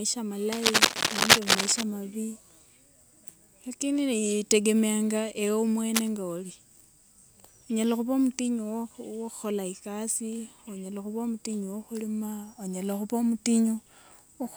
maisha malayi bandi maisha mabi, lakini iitegemeyanga ewe mwene ngoli, onyalakhuba mutinyu wo wokhola ikasi, onyala khuba mutinyu wokhulima, onyala khuba mutinyu wokhola